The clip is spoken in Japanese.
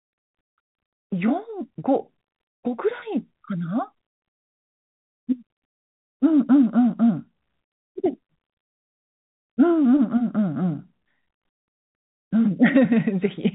4、5、5ぐらいかなうんうんうんうん。うんうんうんうんうん。うん。ぜ